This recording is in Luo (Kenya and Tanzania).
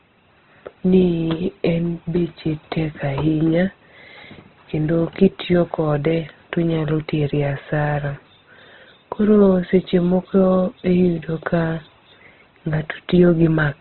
ni en beche tek ahinya kendo ka itiyi kode to onyalo teri hasara, koro sechemoko e iyudo ka nga'to tiyo gi